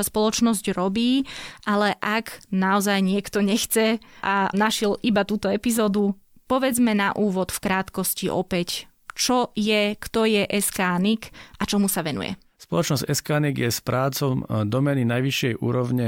spoločnosť robí, ale ak naozaj niekto nechce a našiel iba túto epizódu, povedzme na úvod v krátkosti opäť, čo je, kto je SK NIC a čomu sa venuje. Spoločnosť SKNIC e je s prácom e, domény najvyššej úrovne